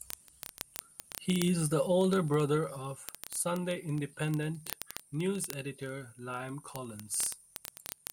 He is the older brother of "Sunday Independent" News Editor Liam Collins.